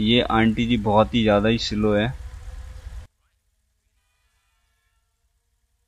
ये आंटी जी बहुत ही ज़्यादा ही स्लो है